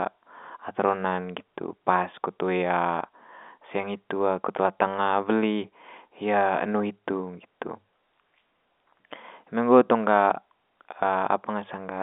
ata rona'n nggitu pas ko toe seng itu kut latang weli hia enu hitu nggitu. Eme nggo tong ga apa ngasang ga